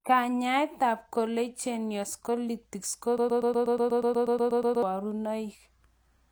Kanyaet ab collagenous Colitis ko kabarunoik.